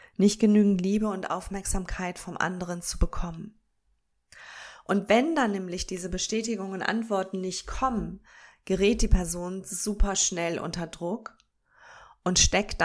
nicht genügend Liebe und Aufmerksamkeit vom anderen zu bekommen. Und wenn dann nämlich diese Bestätigungen und Antworten nicht kommen, gerät die Person super schnell unter Druck und steckt